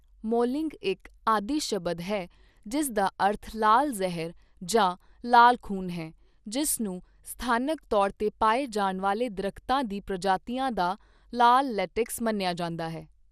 ਮੌਲਿੰਗ ਇੱਕ ਆਦਿ ਸ਼ਬਦ ਹੈ ਜਿਸ ਦਾ ਅਰਥ ਲਾਲ ਜ਼ਹਿਰ ਜਾਂ ਲਾਲ ਖੂਨ ਹੈ, ਜਿਸ ਨੂੰ ਸਥਾਨਕ ਤੌਰ 'ਤੇ ਪਾਏ ਜਾਣ ਵਾਲੇ ਦਰੱਖਤਾਂ ਦੀ ਪ੍ਰਜਾਤੀਆਂ ਦਾ ਲਾਲ ਲੇਟੈਕਸ ਮੰਨਿਆ ਜਾਂਦਾ ਹੈ।